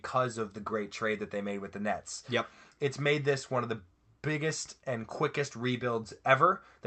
because of the great trade that they made with the Nets. Yep. It's made this one of the biggest and quickest rebuilds ever. They